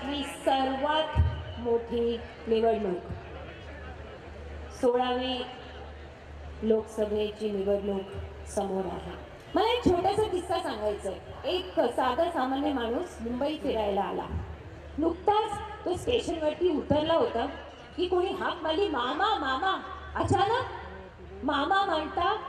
सर्वात मोठी निवडणूक सोळावी लोकसभेची निवडणूक समोर आहे मला एक छोटासा किस्सा सांगायचा एक साधा सामान्य माणूस मुंबई फिरायला आला नुकताच तो स्टेशनवरती उतरला होता की कोणी हाक मारली मामा मामा अचानक मामा मांडता